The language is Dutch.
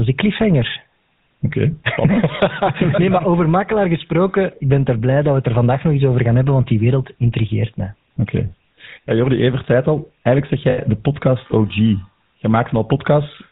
is een cliffhanger. Oké, nee, maar over makelaar gesproken, ik ben er blij dat we het er vandaag nog eens over gaan hebben, want die wereld intrigeert mij. Oké. Ja, Jordi Evert zei het al, eigenlijk zeg jij de podcast OG. Je maakte al podcasts